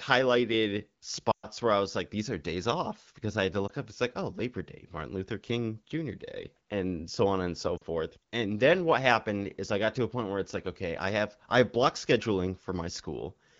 highlighted spots where i was like these are days off because i had to look up it's like oh labor day martin luther king jr day and so on and so forth and then what happened is i got to a point where it's like okay i have i have block scheduling for my school